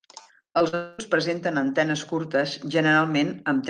Els presenten antenes curtes, generalment amb